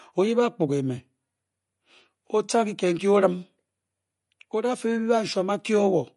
o-yip akpuga o-san kyikit nkyi orim, o-dafe kyibi banshwam o-kye o wo